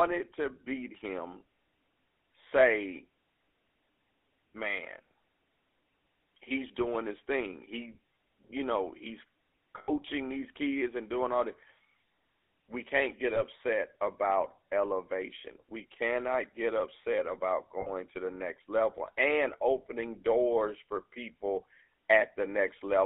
wanted to beat him, say, man, he's doing his thing. He, you know, he's coaching these kids and doing all that. We can't get upset about elevation. We cannot get upset about going to the next level and opening doors for people at the next level